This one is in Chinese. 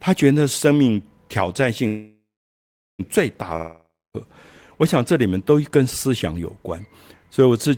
他觉得生命挑战性最大刻，我想这里面都跟思想有关。所以我自